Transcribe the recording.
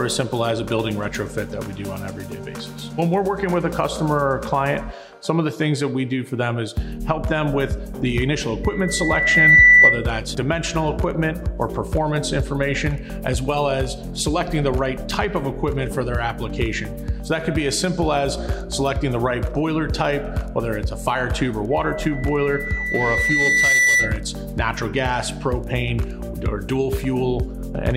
as simple as a building retrofit that we do on an everyday basis. When we're working with a customer or a client, some of the things that we do for them is help them with the initial equipment selection, whether that's dimensional equipment or performance information, as well as selecting the right type of equipment for their application. So that could be as simple as selecting the right boiler type, whether it's a fire tube or water tube boiler, or a fuel type, whether it's natural gas, propane, or dual fuel,